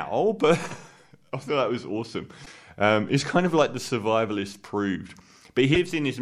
but I thought that was awesome. Um, kind of like the survivalist proved. But he lives in this